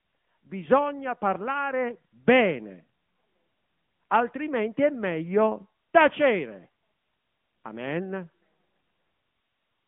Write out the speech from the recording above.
Bisogna parlare bene, altrimenti è meglio tacere. Amen